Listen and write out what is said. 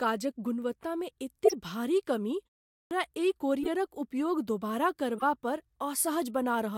काजक गुणवत्तामे एते भारी कमी हमरा एहि कोरियरक उपयोग दोबारा करबा पर असहज बना